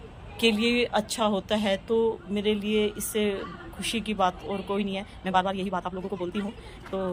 के लिए अच्छा होता है तो मेरे लिए इससे खुशी की बात और कोई नहीं है मैं बार बार यही बात आप लोगों को बोलती हूँ तो